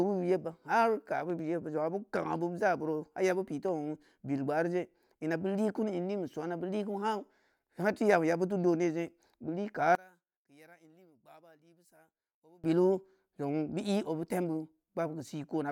oh beu yebba har kabeu beud yebba zong’a beu kang’a beu za beuro ha rya beu pi teu ong bil gbaarije ina beu li kunu i nmg be sona beu li kunu ha harti ya-ya beu teu doohn ye je beu li karaah keu year in linbe gbaaba li beu sa obe bilu zong beu i obeu tem du ba keu si kona